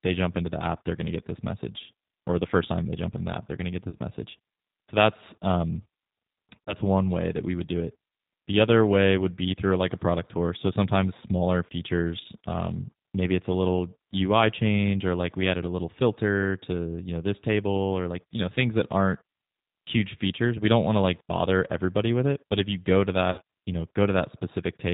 they jump into the app, they're going to get this message, or the first time they jump into the app, they're going to get this message. So that's um, that's one way that we would do it. The other way would be through like a product tour. So sometimes smaller features, um, maybe it's a little UI change, or like we added a little filter to you know this table, or like you know things that aren't huge features. We don't want to like bother everybody with it, but if you go to that, you know, go to that specific